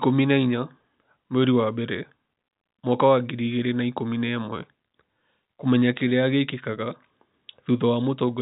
ikũmi na inya mweri wa mbere mwaka wa ngiri igĩrĩ na ikũmi na ĩmweKũmenya kĩrĩa gĩkĩkaga thutha wa mũtongoria